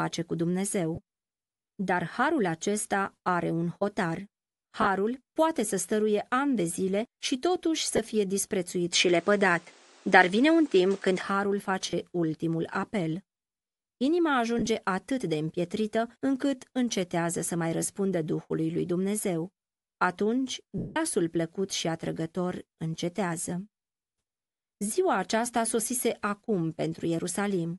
împace cu Dumnezeu. Dar harul acesta are un hotar. Harul poate să stăruie ani de zile și totuși să fie disprețuit și lepădat. Dar vine un timp când harul face ultimul apel. Inima ajunge atât de împietrită încât încetează să mai răspundă Duhului lui Dumnezeu. Atunci, glasul plăcut și atrăgător încetează. Ziua aceasta sosise acum pentru Ierusalim.